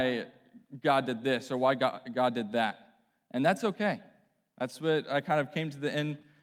God did this or why God, God did that. And that's okay. That's what I kind of came to the end,